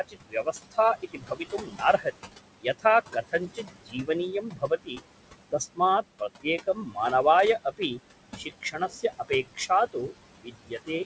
काचित् व्यवस्था इति भवितुं नार्हति यथा कथञ्चित् जीवनीयं भवति तस्मात् प्रत्येकं मानवाय अपि शिक्षणस्य अपेक्षा तु विद्यते एव